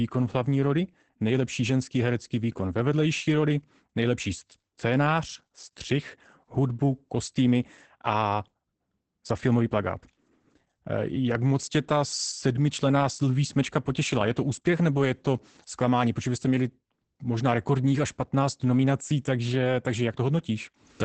výkon v hlavní roli – nejlepší ženský herecký výkon ve vedlejší roli, nejlepší scénář, střih, hudbu, kostýmy a za filmový plagát. E, jak moc tě ta sedmičlená Silví Smečka potěšila? Je to úspěch nebo je to zklamání? Protože vy jste měli možná rekordních až 15 nominací, takže, takže jak to hodnotíš? Tak